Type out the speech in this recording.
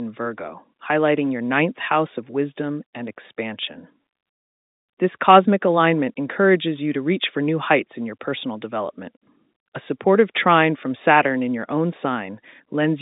in Virgo, highlighting your ninth house of wisdom and expansion. This cosmic alignment encourages you to reach for new heights in your personal development. A supportive trine from Saturn in your own sign lends